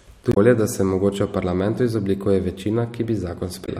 Tu polje, da se mogoče v parlamentu izoblikuje večina, ki bi zakon sprejela.